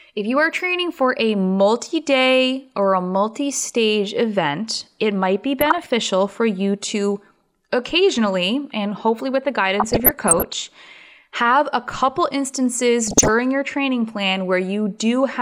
If you are training for a multi day or a multi stage event, it might be beneficial for you to occasionally, and hopefully with the guidance of your coach, have a couple instances during your training plan where you do